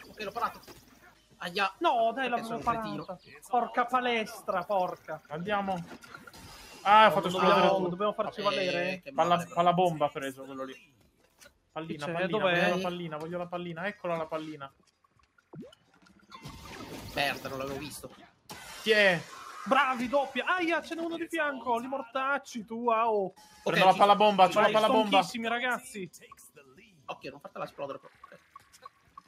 Ok, l'ho parato. Aia. No, dai, la sono parato. Porca palestra, porca. Andiamo. Ah, ho fatto esplodere no, tutto. Dobbiamo farci Vabbè, valere. Palla, palla bomba ha preso quello lì. Pallina, pallina, voglio la pallina, voglio la pallina. Eccola la pallina. Merda, non l'avevo visto. Ti è. Bravi, doppia. Aia, ce n'è uno di fianco. Li mortacci tu, au. Oh. Okay, Prendo la palla bomba, c'è la palla bomba. ragazzi. Ok, non fatela esplodere. Eh.